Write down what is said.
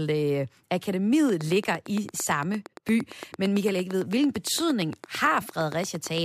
øh, Akademiet ligger i samme by. Men Michael ikke ved, hvilken betydning har Fredericia Teater